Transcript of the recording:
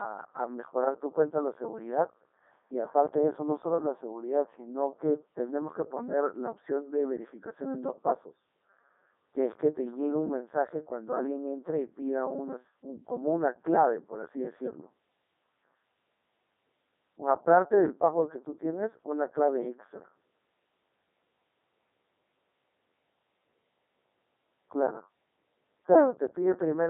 a- a mejorar tu cuenta la seguridad. Y aparte de eso, no solo la seguridad, sino que tenemos que poner la opción de verificación en dos pasos, que es que te llegue un mensaje cuando alguien entre y pida unas, un- como una clave, por así decirlo. O aparte del password que tú tienes, una clave extra. Claro. Claro, te pide primero